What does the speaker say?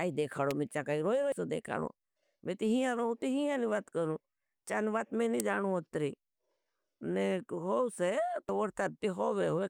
काई देख रो, में चा काई रोय